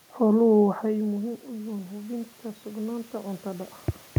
Xooluhu waxay muhiim u yihiin hubinta sugnaanta cuntada.